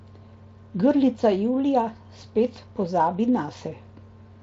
Grlica Julija spet pozabi nase.